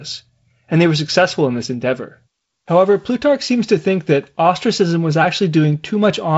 and they were successful in this endeavor. However, Plutarch seems to think that ostracism was actually doing too much honor